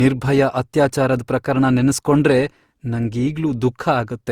ನಿರ್ಭಯಾ ಅತ್ಯಾಚಾರದ್ ಪ್ರಕರಣ ನೆನ್ಸ್ಕೊಂಡ್ರೆ ನಂಗೀಗ್ಲೂ ದುಃಖ ಆಗುತ್ತೆ.